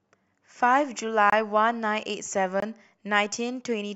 five July one nine eight seven nineteen twenty